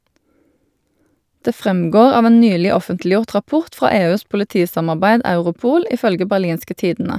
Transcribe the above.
Det fremgår av en nylig offentliggjort rapport fra EUs politisamarbeid Europol, ifølge Berlingske Tidende.